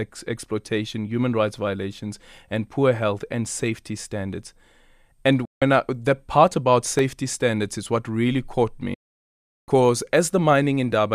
ex- exploitation, human rights violations, and poor health and safety standards. And when I, that part about safety standards is what really caught me, because as the Mining Indaba